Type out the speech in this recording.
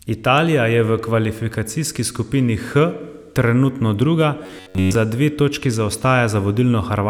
Italija je v kvalifikacijski skupini H trenutno druga in za dve točki zaostaja za vodilno